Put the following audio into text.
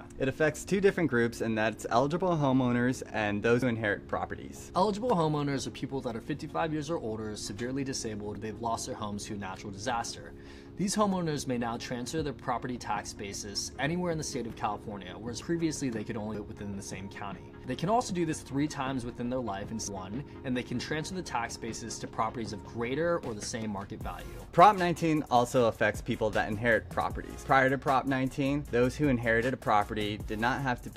It affects two different groups, and that's eligible homeowners and those who inherit properties. Eligible homeowners are people that are 55 years or older, severely disabled, they've lost their homes to a natural disaster. These homeowners may now transfer their property tax basis anywhere in the state of California, whereas previously they could only it within the same county. They can also do this three times within their life instead one, and they can transfer the tax basis to properties of greater or the same market value. Prop 19 also affects people that inherit properties. Prior to Prop 19, those who inherited a property did not have to